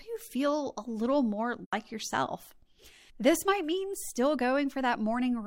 you feel a little more like yourself? This might mean still going for that morning